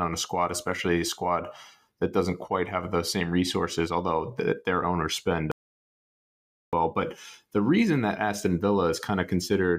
on a squad, especially a squad that doesn't quite have the same resources, although th- their owners spend well. But the reason that Aston Villa is kind of considered